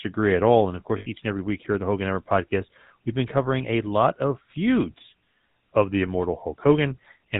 disagree at all. And of course, each and every week here at the Hogan Era podcast, we've been covering a lot of feuds of the immortal Hulk Hogan. And